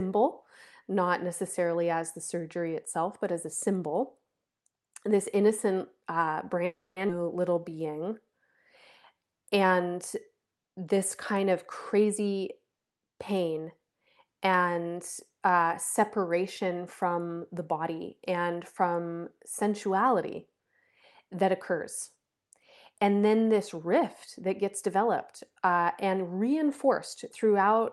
symbol, not necessarily as the surgery itself, but as a symbol. This innocent, uh, brand new little being and this kind of crazy pain and uh, separation from the body and from sensuality that occurs. And then this rift that gets developed uh, and reinforced throughout